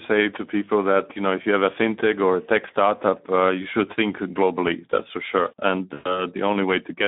say to people that, you know, if you have a fintech or a tech startup, uh, you should think globally, that's for sure. And the only way to get